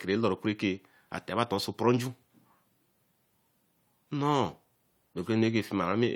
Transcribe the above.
tera lor kereke atonse poronju nnōō bey enu ra ke fie ami